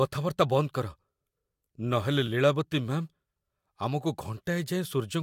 କଥାବାର୍ତ୍ତା ବନ୍ଦ କର, ନହେଲେ ଲୀଳାବତୀ ମ୍ୟା'ମ୍ ଆମକୁ ଘଣ୍ଟାଏ ଯାଏଁ ସୂର୍ଯ୍ୟଙ୍କୁ